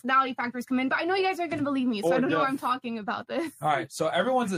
personality factors come in. But I know you guys aren't gonna believe me, so or oh, I don't no. know I'm talking about this. All right, so everyone's a